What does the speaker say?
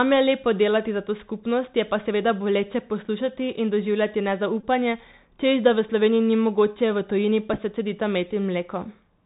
Nam je lepo delati za to skupnost, je pa seveda boleče poslušati in doživljati nezaupanje, češ da v Sloveniji ni mogoče, v tujini pa se cedita med in mleko.